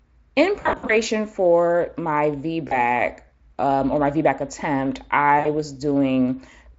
in preparation for my VBAC um, or my VBAC attempt, I was doing